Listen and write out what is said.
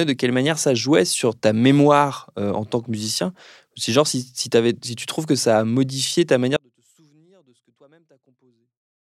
de quelle manière ça jouait sur ta mémoire en tant que musicien. C'est genre si, si tu trouves que ça a modifié ta manière